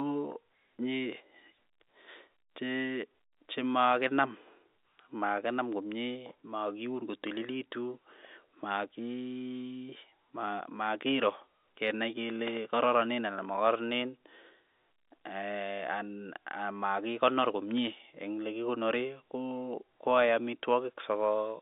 nye che chemakinam makinam komie makiuun kotililitu, maki ma makiro kenai kele kararanen anan makaranen an amakikonor komie eng' lekikoneree ko koyae amitwogik soko